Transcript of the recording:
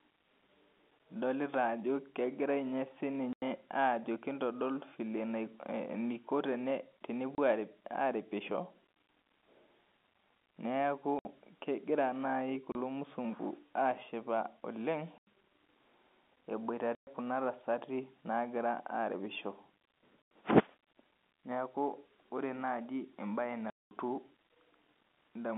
adolita nye ajo sinye ajo kintodolu vile eniko tenepuo aripisho neaku kegira nai kulo musungu ashipa oleng eboitare kuna tasati nagira aripisho neaku ore nai embae nalotu